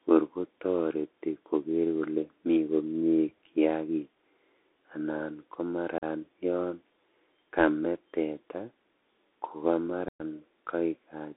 kor kotoreti koker kole mii komie kiakik anan ko maran yon kame teta kokamara kaek